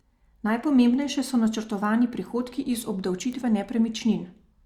Najpomembnejše so načrtovani prihodki iz obdavčitve nepremičnin.